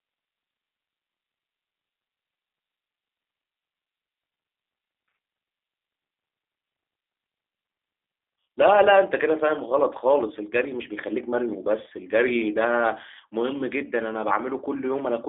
لا لا انت كده فاهم غلط خالص الجري مش بيخليك مرن وبس الجري ده مهم جدا انا بعمله كل يوم انا كل